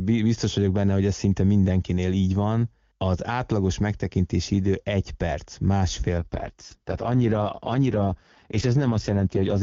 biztos vagyok benne, hogy ez szinte mindenkinél így van, az átlagos megtekintési idő egy perc, másfél perc. Tehát annyira, annyira, és ez nem azt jelenti, hogy azért